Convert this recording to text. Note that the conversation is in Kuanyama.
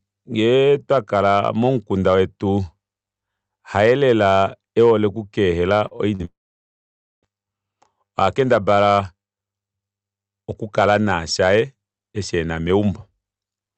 nghee twakala momukunda wetu haye lela ehole oku kaehela oinima ohakendabala okukala noshaye osho ena meumbo